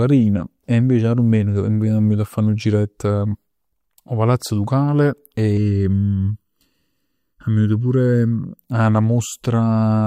carino. E invece 'a domenica ammo jut a fa nu girett 'o Palazzo Ducale e ammo jut pure 'a 'na mostra